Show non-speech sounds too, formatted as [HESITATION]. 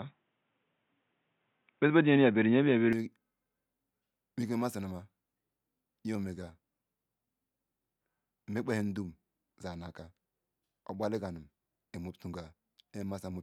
mezebede nyeriga berere nye rye barere myazinema [HESITATION] nye neja berere nya zinama nmikpe dam zanuka ogbahganu ke